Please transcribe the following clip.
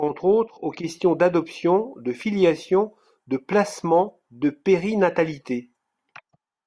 entre autres aux questions d'adoption, de filiation, de placement, de périnatalité.